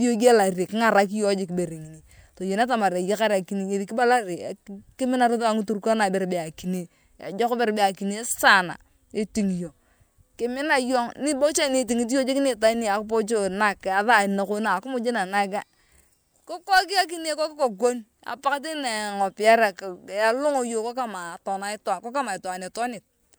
iyong igealari kingarak iyong jik ibere ngini toyon atamar eyakar akine ngethi kibalar kiminar thua ng’iturkana ibere be akine ejok ibere be akine sana iting yong nikoni epocho nak athani nakon na akimij na kikrok akine kook ikoku kon apak teni ne engopiarea kialolong yong kok kama atona itwaan kikook kama itwaan ngethi etonit